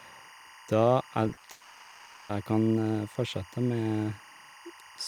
Da æ jeg kan fortsette med